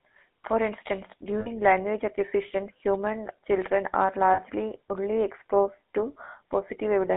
For instance, during language acquisition, human children are largely only exposed to positive